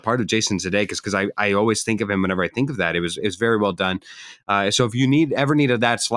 part of Jason Sudeikis, because I, I always think of him whenever I think of that. It was was very well done. Uh, so if you need ever needed that